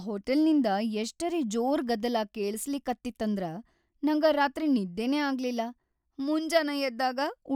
ಹೋಟೆಲ್ನಿಂದ ಎಷ್ಟರೇ ಜೋರ್‌ ಗದ್ದಲಾ ಕೇಳಸ್ಲಿಕತ್ತಿತ್ತಂದ್ರ ನಂಗ ರಾತ್ರಿ ನಿದ್ದಿನೇ ಆಗ್ಲಿಲ್ಲ, ಮುಂಜಾನ ಎದ್ದಾಗ